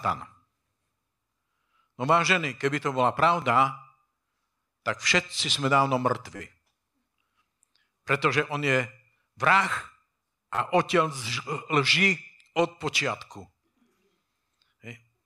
Satan. No vážení, keby to bola pravda, tak všetci sme dávno mŕtvi. Pretože on je vrah a oteľ lží od počiatku.